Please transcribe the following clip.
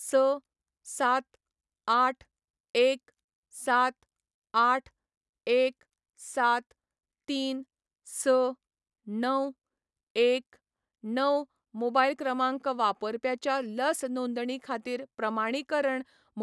स, सात, आठ, एक, सात, आठ, एक, सात, तीन, स, णव, एक णव मोबायल क्रमांक वापरप्याच्या लस नोंदणी खातीर प्रमाणीकरण